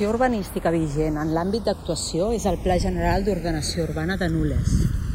urbanística vigent en l'àmbit d'actuació és el Pla General d'Ordenació Urbana de Nules.